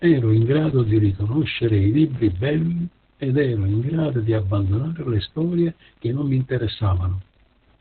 Ero in grado di riconoscere i libri belli ed ero in grado di abbandonare le storie che non mi interessavano.